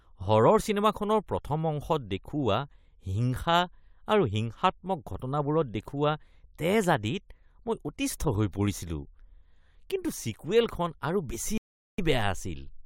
হৰৰ চিনেমাখনৰ প্ৰথম অংশত দেখুওৱা হিংসা আৰু হিংসাত্মক ঘটনাবোৰত দেখুওৱা তেজ আদিত মই অতিষ্ঠ হৈ পৰিছিলো, কিন্তু ছিকুৱেলখন আৰু বেছি বেয়া আছিল।